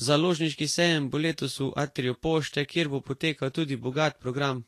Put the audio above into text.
Založniški sejem bo letos v Atriju Pošte, kjer bo potekal tudi bogat program.